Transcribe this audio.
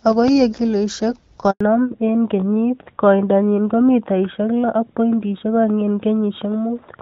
Ago iye kiloisiek konom tama en kenyit. Koindanyin ko mitaisiek loo ak pointisiek oeng' en kenyisiek mut.